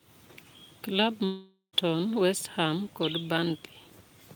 Klab Everton, Westham, kod Burnley